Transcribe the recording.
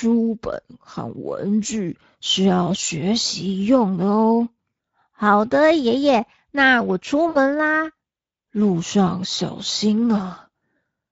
书本和文具，是要学习用的哦。好的，爷爷，那我出门啦，路上小心啊！